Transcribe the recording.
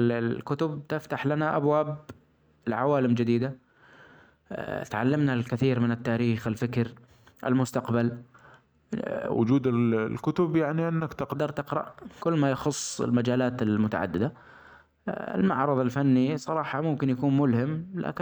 ال-الكتب تفتح لنا أبواب لعوالم جديدة، تعلمنا المكثير من التاريخ ، الفكر ، المستقبل ، وجود الكتب يعني أنك تجدر تقرأ ، كل ما يخص المجالات المتعددة ، المعرض الفني صراحة ممكن يكون ملهم لكن